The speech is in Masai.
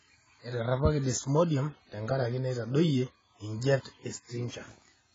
eterepaki desmodium tenkaraki enaitadoyie ejiati e striga